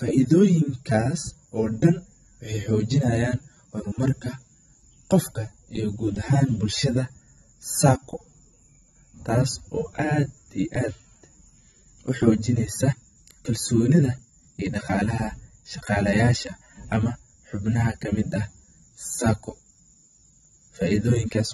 faithoyinkas oo dhan waxay xoojinayan hormarka qoofka iyo goot ahaan bulshada sacoo taas oo aad iyo aad u xoojineysah kalsonitha iyo daqalaha shqalayasha, amah xubnaha kamit aah sacco faithoyinkas